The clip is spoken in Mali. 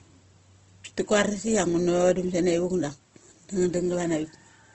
Bes ti kuaras ia ngu na thodum sanai vuk dak dung, dung glan avik.